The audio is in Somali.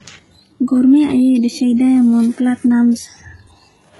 Goorma ayay dhashay Diamond Platnumz?